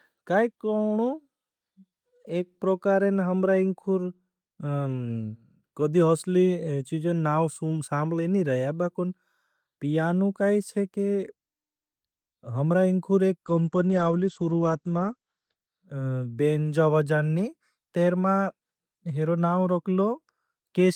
काई कौन। एक प्रोकारें हमरा इंखुर कदी हसली चीज़ों नाओ सामली नहीं रहा याबा कौन। पियानो काई छे के हमरा इंखुर एक कमपणी आओली सुरुवात मा बेन जबज़ाननी। तेर मा हेरो नाओ रखलो